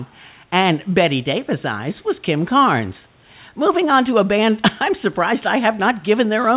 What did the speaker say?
And Bette Davis Eyes was Kim Carnes. Moving on to a band I'm surprised I have not given their own